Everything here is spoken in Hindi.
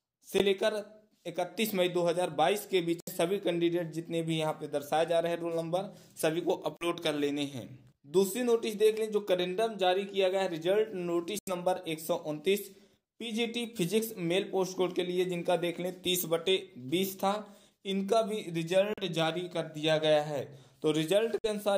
से लेकर इकतीस मई 2022 के बीच सभी कैंडिडेट जितने भी यहाँ पे दर्शाए जा रहे हैं रोल नंबर सभी को अपलोड कर लेने हैं दूसरी नोटिस देख लें जो करेंडम जारी किया गया है रिजल्ट नोटिस नंबर एक सौ उनतीस PGT physics male post code के लिए जिनका देख लें तीस बटे बीस था इनका भी रिजल्ट जारी कर दिया गया है तो रिजल्ट अनुसार